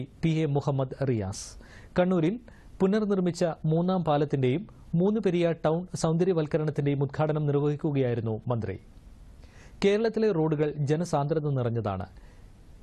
P A Muhammad Riyas കണ്ണൂരിൽ പുനർനിർമ്മിച്ച മൂന്നാം പാലത്തിന്റെയും മൂന്ന് പെരിയ ടൗൺ സൗന്ദര്യവൽക്കരണത്തിന്റെയും ഉദ്ഘാടനം നിർവഹിക്കുകയായിരുന്നു മന്ത്രി കേരളത്തിലെ റോഡുകൾ ജനസാന്ദ്രത നിറഞ്ഞതാണ്